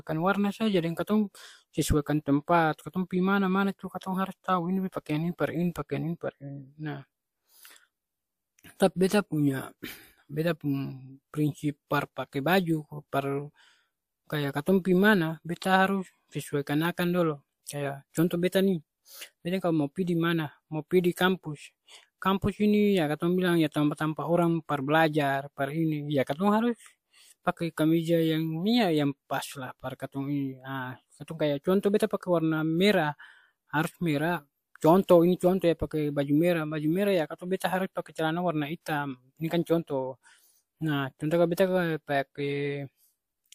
warna saja deng katong sesuaikan tempat. Katong pi mana-mana jua katong harus tau ini pakian ini par ini, pakian ini par ini. Nah, tapi beta puny beta pung prinsip par pake baju, par kaya katong pi mana, beta harus sesuaikan akang dolo. Kaya contoh beta ni. Beta kalo mo pi di mana, mo pi di kampus. Kampus ini ya katong bilang ya tampa-tampa orang par blajar, par ini. Ya katong harus pakai kameja yang manya yang pas lah par katong ini. Ah katong kaya contoh beta pake warna merah, harus merah, contoh ini contoh ya pakai baju merah. Baju merah ya katong beta harus pake calana warna itam. Ini kan contoh. Nah, contoh kal beta kaya pake